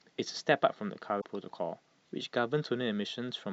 IT is A step up from the current protocol which governs only emissions from